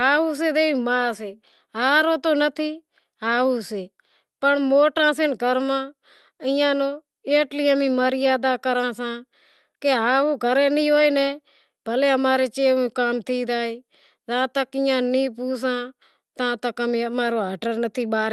ما سے تیوی ہائو سے، موٹاں سے گھراں میں امیں ایتلی مریادا کراں کہ ہائو گھریں نائیں بھلیں امارو کیوو کام تھئی زائے امارو آرڈر نتھی باہر